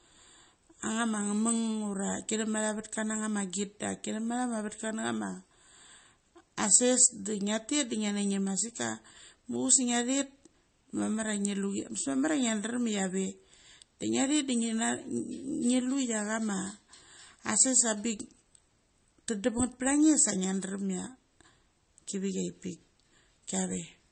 a ngama ngemeng ura chitam ma tha vetka na nga ma git, da ki thamathama tha ma vetka na chama asesh de ngia tet de ngia nagim a sik cha muchus de ngia thet, mamar chia ngi luchi. Basmamar ia ngia daram chave. De ngia thet de ngi na ngi lue chia chama, aseh a bik tedemngat pechange sa ngi dram ia kivichiapik kiave.